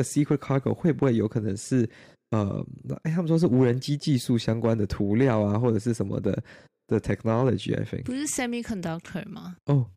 个 secret cargo 会不会有可能是呃，哎他们说是无人机技术相关的涂料啊，或者是什么的的 technology？I think 不是 semiconductor 吗？哦。